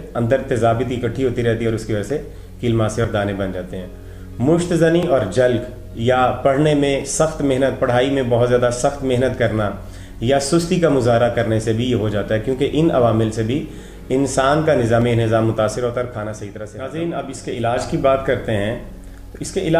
अंदर तेजाबीती इकट्ठी होती रहती है और उसकी वजह से कील मासे और दाने बन जाते हैं मुश्त जनी और जल्क या पढ़ने में सख्त मेहनत पढ़ाई में बहुत ज़्यादा सख्त मेहनत करना या सुस्ती का मुजाहरा करने से भी ये हो जाता है क्योंकि इन अवामिल से भी इंसान का निज़ाम निज़ाम मुतासर होता है खाना सही तरह से नाजीन अब इसके इलाज की बात करते हैं तो इसके